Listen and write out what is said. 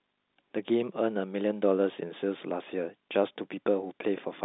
the game earned a million dollars in sales last year just to people who play for